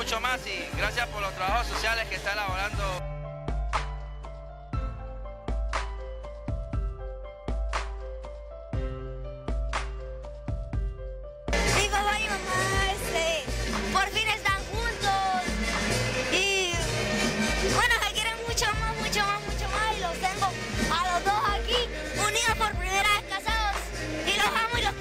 mucho más y gracias por los trabajos sociales que está elaborando.